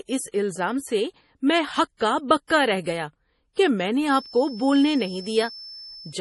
اس الزام سے میں ہکا بکا رہ گیا کہ میں نے آپ کو بولنے نہیں دیا